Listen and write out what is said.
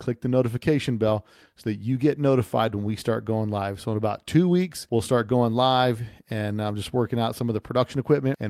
click the notification bell so that you get notified when we start going live. So, in about two weeks, we'll start going live, and I'm just working out some of the production equipment, and